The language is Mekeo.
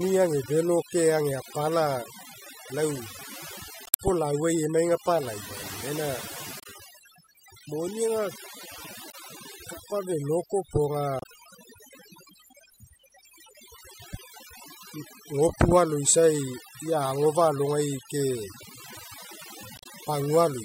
ega felo ke ega apala lau opolauai emai aga pau alaifania gaina moni aga kapa felo koa iopoga gopu aloisai ia'a agofa'a alogai ke pagua